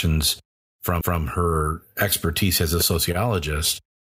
from her expertise as a sociologist